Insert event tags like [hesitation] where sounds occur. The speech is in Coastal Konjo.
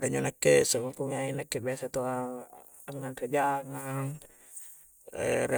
injo nekke samang riek kungai nakke biasa to' a [hesitation] nganre jangang [hesitation] riek